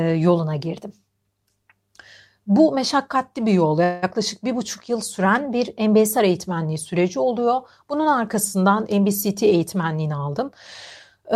yoluna girdim. Bu meşakkatli bir yol. Yaklaşık bir buçuk yıl süren bir MBSR eğitmenliği süreci oluyor. Bunun arkasından MBCT eğitmenliğini aldım.